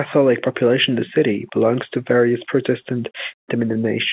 non-Catholic population in the city belongs to various Protestant denominations.